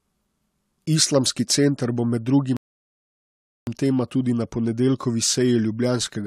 Islamski center bo med drugim tema tudi na ponedeljkovi seji ljubljanskega